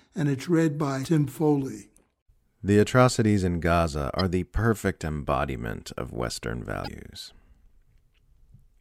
and it's read by Tim Foley. The atrocities in Gaza are the perfect embodiment of Western values.